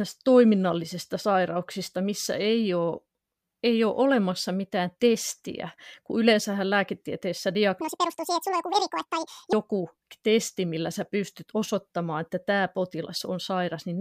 näistä toiminnallisista sairauksista, missä ei ole ei ole olemassa mitään testiä, kun yleensähän lääketieteessä diagnoosi perustuu siihen, että sulla on joku verikoe tai joku testi, millä sä pystyt osoittamaan, että tämä potilas on sairas, niin